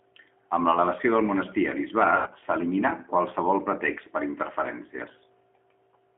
Amb l'elevació del monestir a bisbat s'eliminà qualsevol pretext per interferències.